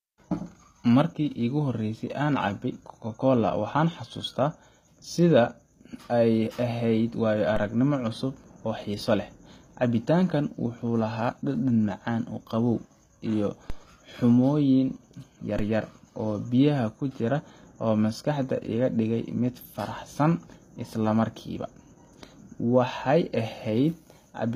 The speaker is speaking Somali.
Markii aan markii iigu horeysay cabay Coca-Cola, waxaan xasuustaa sida ay ahayd waayo aragnimo cusub oo xiiso leh. Cabitaankani wuxuu lahaa dhadhan macaan, qabow, iyo xumbooyin yar-yar oo biyaha ku jira oo maskaxda iga dhigay mid faraxsan isla markiiba. Waxa ay ahayd